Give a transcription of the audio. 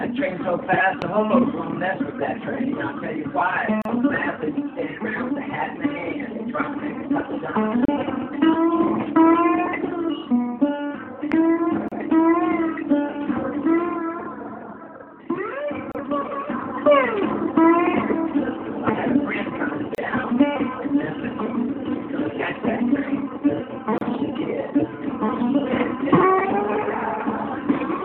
That train so fast, the whole gonna mess with that train. I'll tell you why. It's so fast that around with a hat in the hand and try to make a touchdown.